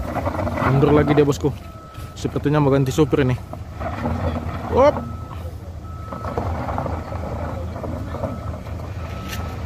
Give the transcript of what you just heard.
lagi dia bosku sepertinya mau ganti supir ini. Op.